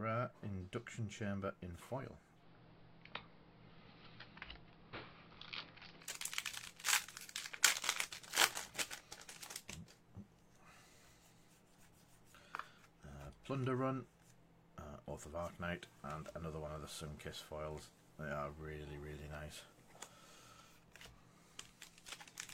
Rare Induction Chamber in foil. Uh, Plunder Run, uh, Oath of Arknight, and another one of the Sunkiss foils. They are really, really nice.